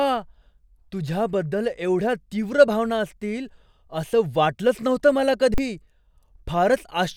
तुझ्याबद्दल एवढ्या तीव्र भावना असतील असं वाटलंच नव्हतं मला कधी. फारच